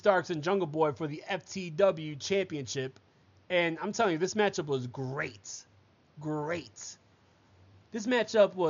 Starks and Jungle Boy for the FTW Championship. And I'm telling you, this matchup was great. Great. This matchup